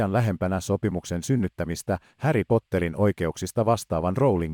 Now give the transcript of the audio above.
lähempänä sopimuksen synnyttämistä Harry Potterin oikeuksista vastaavan Rowlingin